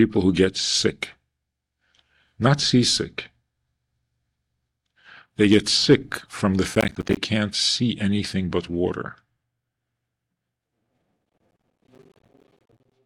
people who get sick. Not seasick. They get sick from the fact that they can't see anything but water.